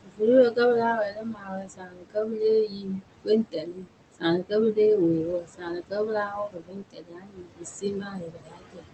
Ofuripǝ kǝ́ pɨ láa wɛɛlɩ mɨ awɛ saŋ rɨ kǝ́ pɨ lée yi pɨŋ tɛlɩ saŋ rɨ kǝ́ pɨ lée wee saŋ rɨ kǝ́ pɨ láa wʊrʊ pɨ ŋ tɛlɩ anyɩŋ pɨ siimɨ awɛ pɨ láa tɛlɩ wǝ.